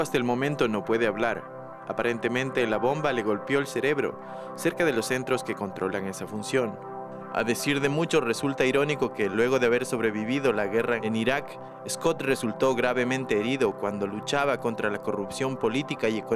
hasta el momento no puede hablar. Aparentemente la bomba le golpeó el cerebro, cerca de los centros que controlan esa función. A decir de muchos, resulta irónico que luego de haber sobrevivido la guerra en Irak, Scott resultó gravemente herido cuando luchaba contra la corrupción política y